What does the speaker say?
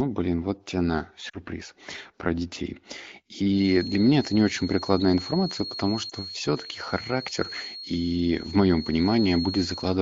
блин, вот тебе на сюрприз про детей. И для меня это не очень прикладная информация, потому что все-таки характер и, в моем понимании, будет закладываться